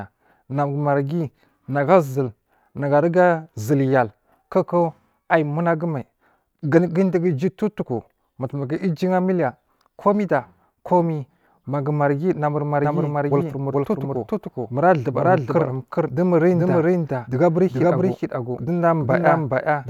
nagu marghi nagu asul naga aruga sul yal kuku ayi munagu mai gu gudaga iju towu tuku matumaga uju amiliya ko mai da komai gumarghi namir marghi wolfurimur towotoku mara tuburimun kur dumuri uda du gaburi uhiyadagu duda abaya